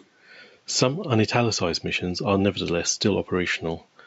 Some unitalicised missions are nevertheless still operational,